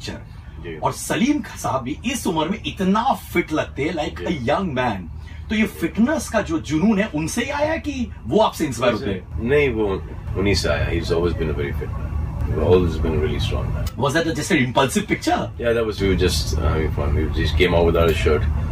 picture और सलीम साहब भी इस उम्र में इतना फिट लगते हैं लाइक अ यंग मैन तो ये फिटनेस का जो जुनून है उनसे ही आया कि वो आपसे इंस्पायर हुए नहीं वो उन्हीं से आया he is always been a very fit man he always been really strong man was that just an impulsive picture या that was we were just I mean for we just came out without a shirt